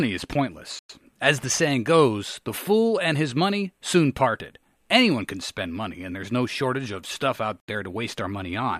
is pointless. As the saying goes, the fool and his money soon parted. Anyone can spend money, and there's no shortage of stuff out there to waste our money on.